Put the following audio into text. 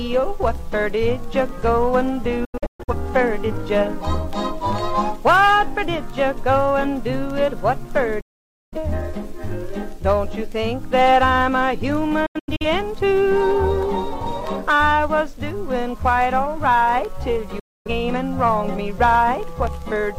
peel. What for did you go and do it? What for did you? What for did you go and do it? What for Don't you think that I'm a human being too? I was doing quite all right till you came and wronged me right. What for